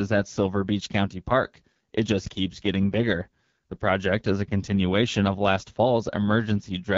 at Silver Beach County Park. It just keeps getting bigger. The project is a continuation of last fall's emergency